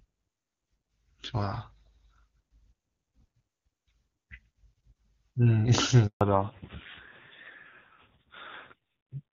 좋아. 음, 맞아.